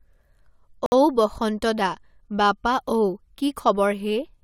অও বসন্ত দা বাপা ঔ কি খবৰ হে